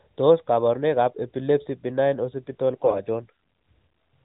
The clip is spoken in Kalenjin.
Tos kabarunoik ab Epilepsy, benign occipital ko achon?